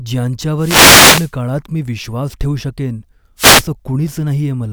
ज्यांच्यावर या कठीण काळात मी विश्वास ठेवू शकेन असं कुणीच नाहीये मला.